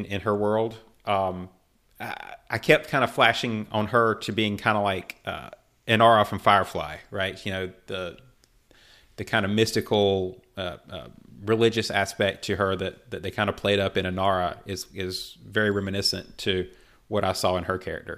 in her world. Um, I, I kept kind of flashing on her to being kind of like uh, Inara from Firefly, right? You know, the the kind of mystical uh, uh, religious aspect to her that, that they kind of played up in Inara is is very reminiscent to what I saw in her character.